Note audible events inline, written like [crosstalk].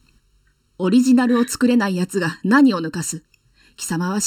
[laughs] オリジナルを作れない奴が何を抜かす。貴様は